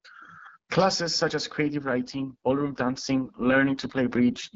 "Classes" such as creative writing, ballroom dancing, learning to play bridge,